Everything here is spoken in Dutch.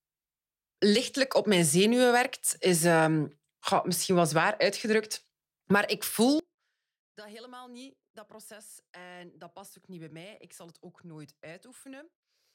lichtelijk op mijn zenuwen werkt. Is um, goh, misschien wel zwaar uitgedrukt, maar ik voel dat helemaal niet, dat proces. En dat past ook niet bij mij. Ik zal het ook nooit uitoefenen.